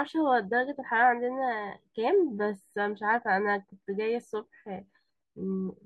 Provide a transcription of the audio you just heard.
اعرفش هو درجة الحرارة عندنا كام بس مش عارفة انا كنت جاية الصبح م-